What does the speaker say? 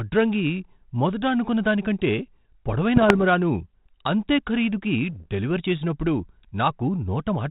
వడ్రంగి మొదట అనుకున్నదానికంటే పొడవైన అల్మారాను అంతే ఖరీదుకి డెలివర్ చేసినప్పుడునాకు నోట మాట